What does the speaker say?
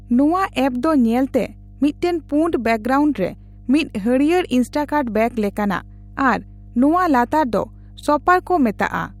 ᱱᱚᱣᱟ ᱮᱯ ᱫᱚ ᱧᱮᱞᱛᱮ ᱢᱤᱫᱴᱟᱝ ᱯᱩᱸᱰ ᱵᱮᱠᱜᱨᱟᱣᱩᱱᱰ ᱨᱮ ᱢᱤᱫ ᱦᱟᱹᱨᱤᱭᱟᱹᱲ ᱤᱱᱥᱴᱟᱠᱟᱨᱴ ᱵᱮᱜᱽ ᱞᱮᱠᱟᱱᱟ ᱟᱨ ᱱᱚᱣᱟ ᱞᱟᱛᱟᱨ ᱫᱚ ''ᱥᱚᱯᱟᱨ'' ᱠᱚ ᱢᱮᱛᱟᱜᱼᱟ ᱾